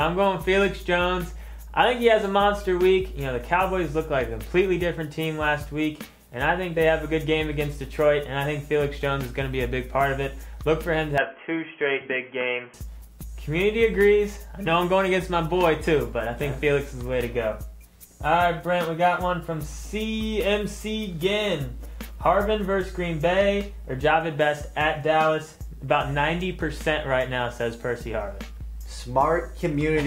I'm going Felix Jones. I think he has a monster week. You know, the Cowboys looked like a completely different team last week, and I think they have a good game against Detroit, and I think Felix Jones is going to be a big part of it. Look for him to have two straight big games. Community agrees. I know I'm going against my boy too, but I think Felix is the way to go. All right, Brent, we got one from CMC Ginn. Harvin versus Green Bay or Jahvid Best at Dallas. About 90% right now, says Percy Harvin smart community